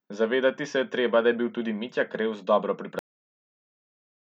Zavedati se je treba, da je bil tudi Mitja Krevs dobro pripravljen.